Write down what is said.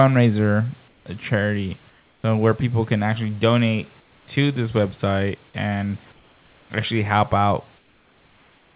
fundraiser, a charity, so where people can actually donate to this website and actually help out